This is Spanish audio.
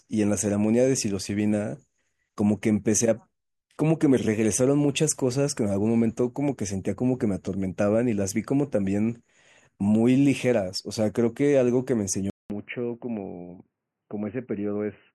y en la ceremonia de psilocibina como que empecé a, como que me regresaron muchas cosas que en algún momento como que sentía como que me atormentaban y las vi como también muy ligeras, o sea, creo que algo que me enseñó mucho como, como ese periodo es